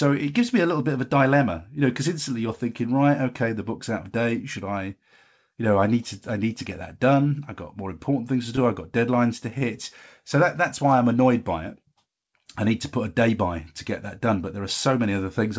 so it gives me a little bit of a dilemma, you know, because instantly you're thinking, right, okay, the book's out of date. Should I you know, I need to, I need to get that done. I got more important things to do. I got deadlines to hit. So that, that's why I'm annoyed by it. I need to put a day by to get that done, but there are so many other things